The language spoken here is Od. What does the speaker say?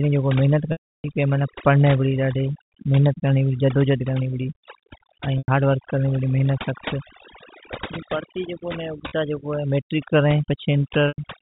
محنت کرنڑی پڑی۔ جدوجھد کرنڑی پڑی۔ محنت سخت کرتی، پڑتی اگتامیٹرک کریں، اگتا انٹر،